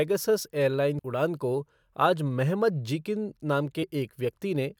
Pegasus airline उड़ान को आज मेहमत जीकिन नाम के एक व्यक्ति ने